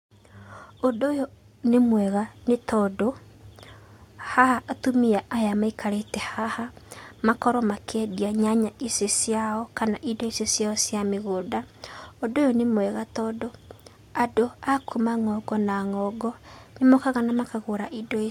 Ũndũ ũyũ nĩ mwega nĩ tondũ haha atumia aya maikarĩte haha makorwo makĩendia nyanya icio ciao kana indo icio ciao cia mĩgũnda. Ũndũ ũyũ nĩ mwega tondũ andũ a kuma ng'ongo na ng'ongo, nĩmokaga na makagũra indo